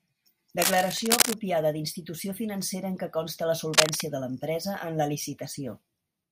Declaració apropiada d'institució financera en què conste la solvència de l'empresa en la licitació.